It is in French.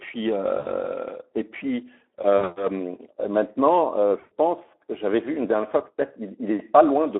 puis, euh, et puis euh, maintenant, euh, je pense que j'avais vu une dernière fois que peut-être il, il est pas loin de